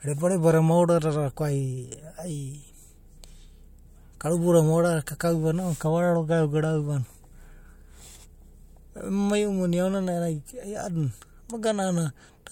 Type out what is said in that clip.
ai karu bouda maora dada ka kaurida va ounanai kavararodava garau garau va no. Ema mai e’u moni aonanai a’anana ai a’adina, ama gana a’anana ai da